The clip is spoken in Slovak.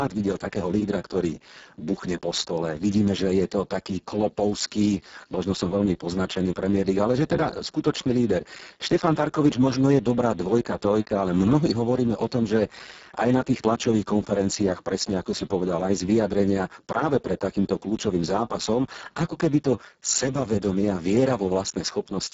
rád videl takého lídra, ktorý buchne po stole. Vidíme, že je to taký klopovský, možno som veľmi poznačený Premier League, ale že teda skutočný líder. Štefan Tarkovič možno je dobrá dvojka, trojka, ale mnohí hovoríme o tom, že aj na tých tlačových konferenciách, presne ako si povedal, aj z vyjadrenia práve pred takýmto kľúčovým zápasom, ako keby to sebavedomie a viera vo vlastné schopnosti